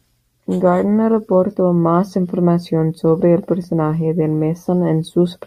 Gardner aportó más información sobre el personaje de Mason en sus